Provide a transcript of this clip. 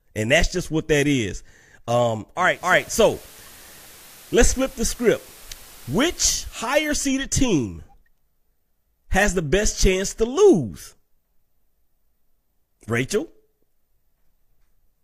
And that's just what that is. Um, all right, so let's flip the script. Which higher seeded team has the best chance to lose? Rachel?